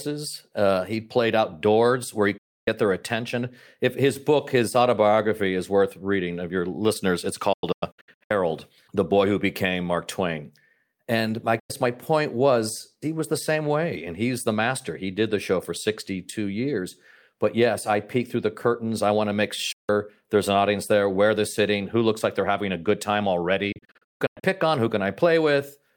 places. Uh, he played outdoors where he get their attention. If his book, his autobiography, is worth reading of your listeners, it's called uh, Harold, the boy who became Mark Twain. And I guess my point was he was the same way, and he's the master. He did the show for 62 years. But yes, I peek through the curtains. I want to make sure there's an audience there, where they're sitting, who looks like they're having a good time already, who can I pick on, who can I play with